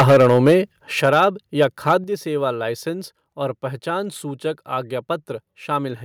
उदाहरणों में शराब या खाद्य सेवा लाइसेंस और पहचानसूचक आज्ञापत्र शामिल